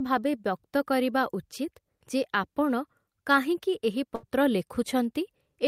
ଭାବେ ବ୍ୟକ୍ତ କରିବା ଉଚିତ୍ ଯେ ଆପଣ କାହିଁକି ଏହି ପତ୍ର ଲେଖୁଛନ୍ତି